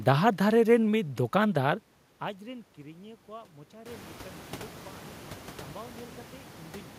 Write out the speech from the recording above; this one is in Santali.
ᱰᱟᱦᱟᱨ ᱫᱷᱟᱨᱮ ᱨᱮᱱ ᱢᱤᱫ ᱫᱚᱠᱟᱱ ᱫᱟᱨ ᱟᱡ ᱨᱮᱱ ᱠᱤᱨᱤᱧᱤᱭᱟᱹ ᱠᱚᱣᱟᱜ ᱢᱚᱪᱟ ᱨᱮ ᱢᱤᱫᱴᱟᱝ ᱡᱩᱞᱩᱜ ᱯᱟᱱ ᱥᱟᱢᱵᱟᱣ ᱧᱮᱞ ᱠᱟᱛᱮ ᱤᱧ ᱫᱩᱧ